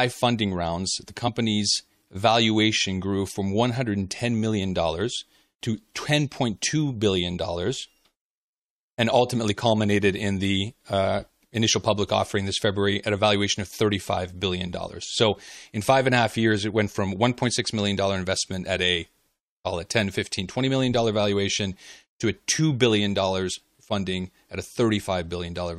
funding rounds, the company's valuation grew from $110 million to $10.2 billion and ultimately culminated in the uh, initial public offering this February at a valuation of $35 billion. So in five and a half years, it went from $1.6 million investment at a, call it 10, 15, $20 million valuation to a $2 billion funding at a $35 billion